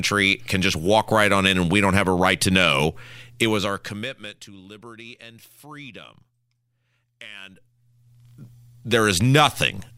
country can just walk right on in and we don't have a right to know. It was our commitment to liberty and freedom. And there is nothing,